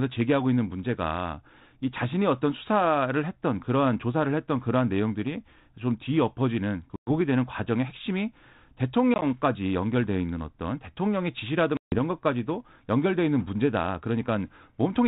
제기하고 있는 문제가 이 자신이 어떤 수사를 했던 그러한 조사를 했던 그러한 내용들이 좀 뒤엎어지는 그 왜곡이 되는 과정의 핵심이 대통령까지 연결되어 있는 어떤 대통령의 지시라든가 이런 것까지도 연결되어 있는 문제다. 그러니까 몸통이